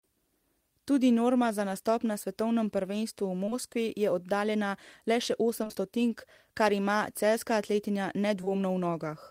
Tudi norma za nastop na svetovnem prvenstvu v Moskvi je oddaljena le še osem stotink, kar ima celjska atletinja nedvomno v nogah.